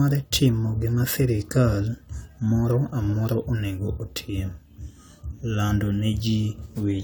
mar timo gima sirkal moro amora onego otim: lando ne ji weche.